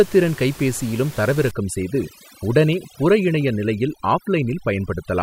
திறன் கைப்பேசியிலும் தரவிறக்கம் செய்து, உடனே புறஇணைய நிலையில் ஆப்லைனில் பயன்படுத்தலாம்.